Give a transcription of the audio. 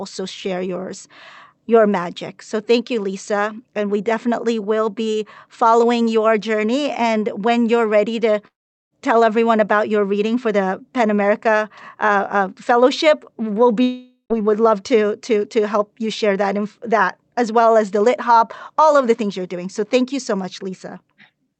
also share yours your magic. So thank you Lisa and we definitely will be following your journey and when you're ready to tell everyone about your reading for the PEN America uh, uh, fellowship we'll be We would love to to to help you share that inf- that as well as the lit hop all of the things you're doing. So thank you so much Lisa.